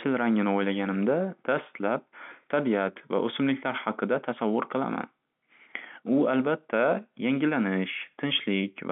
rangini o'ylaganimda daslab tabiat va o'simliklar haqida tasavvur qilaman. U albatta, yangilanish, tinchlik